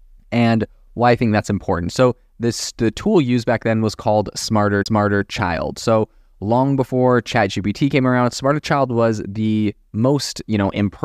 and why I think that's important. So this the tool used back then was called Smarter Child. So long before ChatGPT came around, Smarter Child was the most, you know,